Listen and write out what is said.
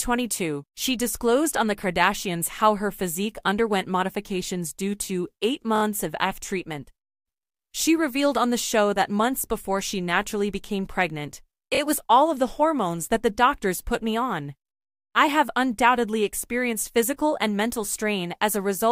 2022, she disclosed on The Kardashians how her physique underwent modifications due to eight months of IVF treatment. She revealed on the show that months before she naturally became pregnant, it was all of the hormones that the doctors put me on. I have undoubtedly experienced physical and mental strain as a result